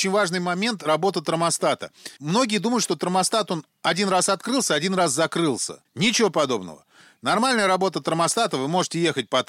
важный момент – работа термостата. Многие думают, что термостат, он один раз открылся, один раз закрылся. Ничего подобного. Нормальная работа термостата, вы можете ехать по